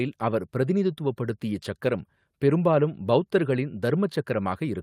அவர் பிரதிநிதித்துவப்படுத்திய சக்கரம் பெரும்பாலும் பௌத்தர்களின் தர்மச்சக்கரமாக